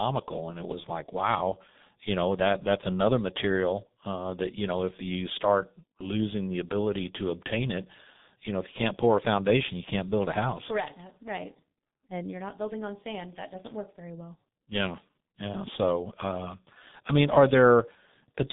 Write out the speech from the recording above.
astronomical. And it was like, wow. You know that that's another material uh, that you know if you start losing the ability to obtain it. You know, if you can't pour a foundation, you can't build a house. Correct. Right. And you're not building on sand. That doesn't work very well. Yeah. Yeah. Mm-hmm. So, uh, I mean, are there